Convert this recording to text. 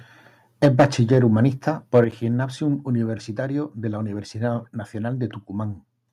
Es bachiller humanista por el Gymnasium Universitario de la Universidad Nacional de Tucumán.